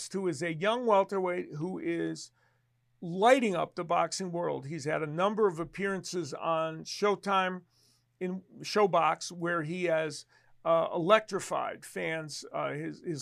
who is a young welterweight who is – lighting up the boxing world. He's had a number of appearances on Showtime, in ShoBox, where he has uh, electrified fans. Uh, his, his